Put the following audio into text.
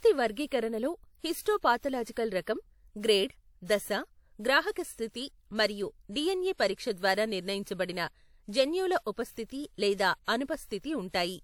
వర్గీకరణలో histopathological రకం, grade, దశ, గ్రాహక స్థితి మరియు డిఎన్ఏ పరీక్ష ద్వారా నిర్ణయించబడిన జన్యువుల ఉపస్థితి లేదా అనుపస్థితి ఉంటాయి.